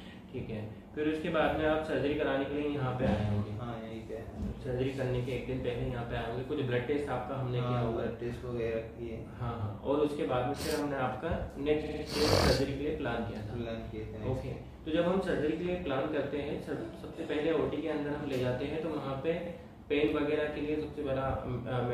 ठीक है फिर उसके बाद में आप सर्जरी कराने के लिए यहाँ पे आए होंगे हाँ यही पे सर्जरी करने के एक दिन पहले यहाँ पे आए होंगे कुछ ब्लड टेस्ट आपका हमने हाँ, किया होगा ब्लड टेस्ट वगैरह किए हाँ हाँ और उसके बाद में फिर हमने आपका नेक्स्ट डे सर्जरी के लिए प्लान किया था प्लान किए थे ओके तो जब हम सर्जरी के लिए प्लान करते हैं सबसे पहले ओटी के अंदर हम ले जाते हैं तो वहाँ पे पेन वगैरह के लिए सबसे बड़ा